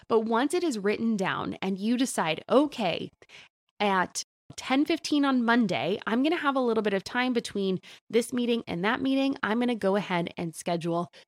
But once it is written down and you decide, okay, at 10:15 on Monday, I'm going to have a little bit of time between this meeting and that meeting. I'm going to go ahead and schedule